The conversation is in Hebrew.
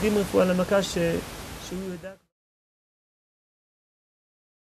רפואה למכה, ש, שהוא ידע כבר מה, איך, איך, איך,